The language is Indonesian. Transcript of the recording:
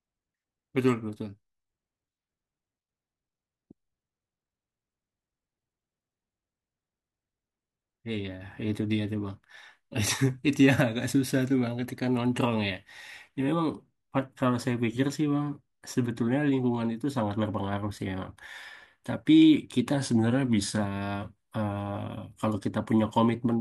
betul betul. Iya, itu dia tuh bang. Itu, itu yang agak susah tuh bang ketika nongkrong ya. Ya memang pa- kalau saya pikir sih bang, sebetulnya lingkungan itu sangat berpengaruh sih ya. Tapi kita sebenarnya bisa eh, kalau kita punya komitmen